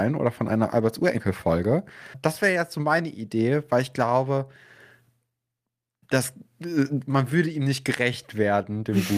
oder von einer Alberts Urenkel-Folge. Das wäre jetzt so meine Idee, weil ich glaube, dass äh, man würde ihm nicht gerecht werden, dem Buch,